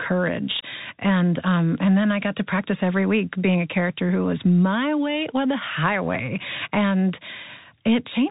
courage. And um, and then I got to practice every week being a character who was my way or the highway, and. It changed